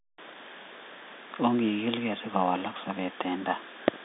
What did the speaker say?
Ongikil kee sikowalak sapet en taa